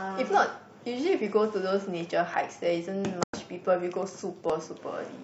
if not usually if you go to those nature hikes there isn't much people if you go super super early